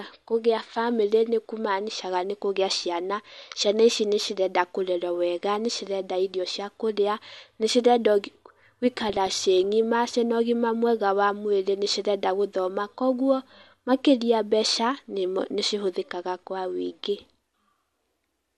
kũgĩa bamĩrĩ nĩ kũmanicaga nĩ kũgĩa ciana, ciana ici nĩ cirenda kũrerwo wega, nĩ cirenda irio cia kũrĩa, nĩ cirenda gũikara ciĩ ng'ima ciĩna ũgima mwega wa mwĩrĩ, nĩ cirenda gũthoma, koguo makĩria mbeca nĩ cihũthĩkaga kwa ũingĩ.